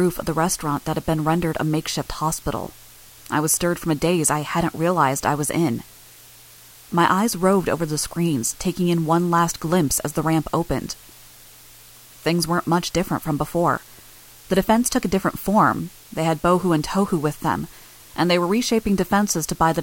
roof of the restaurant that had been rendered a makeshift hospital. I was stirred from a daze I hadn't realized I was in. My eyes roved over the screens, taking in one last glimpse as the ramp opened. Things weren't much different from before. The defense took a different form. They had Bohu and Tohu with them, and they were reshaping defenses to buy the